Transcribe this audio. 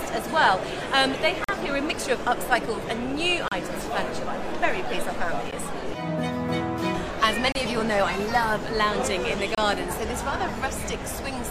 as well. Um, they have here a mixture of upcycled and new items of furniture. I'm very pleased I found these many of you will know, I love lounging in the garden, so this rather rustic swing